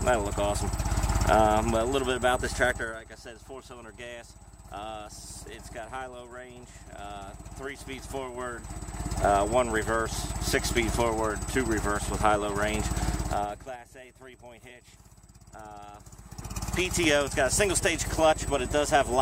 that'll look awesome. Um, but a little bit about this tractor, like I said, it's four-cylinder gas. Uh, it's got high-low range, uh, three speeds forward, uh, one reverse, six speed forward, two reverse with high-low range. Uh, class A three-point hitch. Uh, PTO, it's got a single-stage clutch, but it does have